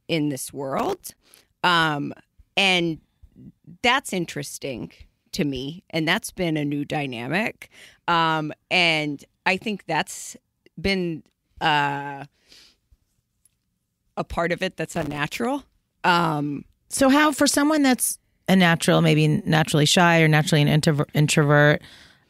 in this world um, and that's interesting to me. And that's been a new dynamic. Um, and I think that's been uh, a part of it that's unnatural. Um, so, how, for someone that's a natural, maybe naturally shy or naturally an introvert, introvert,